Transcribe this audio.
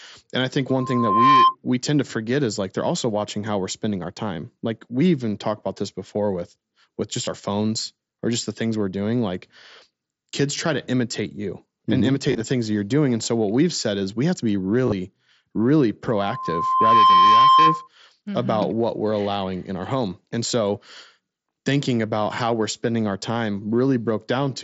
and i think one thing that we we tend to forget is like they're also watching how we're spending our time like we even talked about this before with with just our phones or just the things we're doing like kids try to imitate you mm-hmm. and imitate the things that you're doing and so what we've said is we have to be really really proactive rather than reactive mm-hmm. about what we're allowing in our home. And so thinking about how we're spending our time really broke down